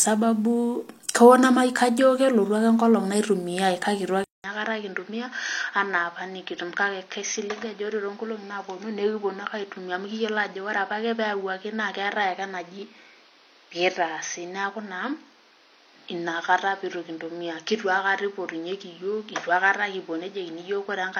sababu ,kajo kelotu ake enkolong naitumiyae kake eitu ake ninye aikata kitumiya anaapa nekitum .kake aisiling ajo ore toonkolongi naaponu naa ekiponu ake aitumiyia amu kiyiolo ajo ore apa pee eyawaki naa keetai ale aneji pee eitaasaki neeku naa inakata pee eitu kintumiya .leitu aikata eipotunyeki yiok eitu aikata eji koree